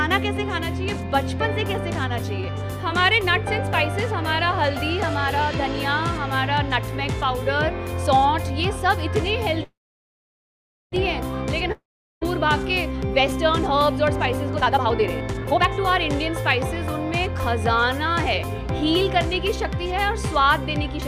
खाना कैसे खाना चाहिए बचपन से कैसे खाना चाहिए हमारे नट्स एंड स्पाइसेस हमारा हल्दी हमारा धनिया हमारा नटमैग पाउडर सौंठ ये सब इतने हेल्दी हैं लेकिन दूर भाग के वेस्टर्न हर्ब्स और स्पाइसेस को ज़्यादा भाव दे रहे हैं go back to our Indian spices उनमें खजाना है हील करने की शक्ति है और स्वाद देने की